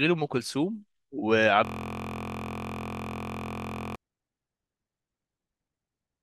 غير ام كلثوم وعبد